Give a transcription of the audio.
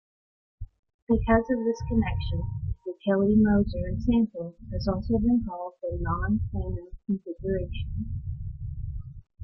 Because of this connection, the Kelly-Moser example has also been called the non-Fano configuration.